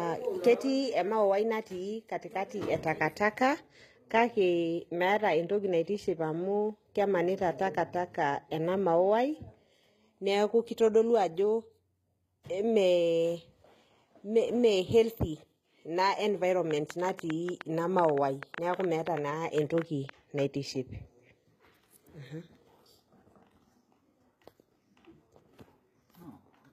Ketii emauai natii katikati etakataka, kake meeta entoki naitiship amu kemanita takataka ena mauai, neeku kitodolu ajo me healthy ina environment natii ina mauai. Neku meeta naa entoki naitiship.